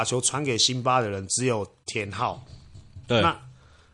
球传给辛巴的人，只有田浩。对，那